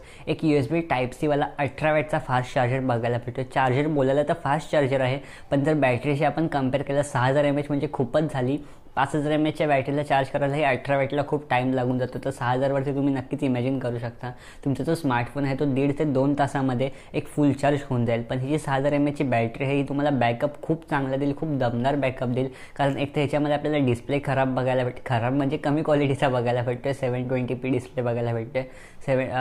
एक U S B type सीवाला अठरा वॅटचा फास्ट चार्जर बघायला भेटतो चार्जर बोलायला तर फास्ट चार्जर आहे पण जर बॅटरीशी आपण कम्पेअर केलं सहा हजार एम एच म्हणजे खूपच झाली पाच हजार एम एचच्या बॅटरीला चार्ज करायला हे अठरा वॅटला खूप टाईम लागून जातो तर सहा हजारवरती तुम्ही नक्कीच इमॅजिन करू शकता तुमचा जो स्मार्टफोन आहे तो दीड ते दोन तासामध्ये एक फुल चार्ज होऊन जाईल पण ही जी सहा हजार एम एचची बॅटरी आहे ही तुम्हाला बॅकअप खूप चांगला देईल खूप दमदार बॅकअप देईल कारण एक तर ह्याच्यामध्ये आपल्याला डिस्प्ले खराब बघायला भेटते खराब म्हणजे कमी क्वालिटीचा बघायला भेटतो सेवन ट्वेंटी पी डिस्प्ले बघायला भेटते सेवन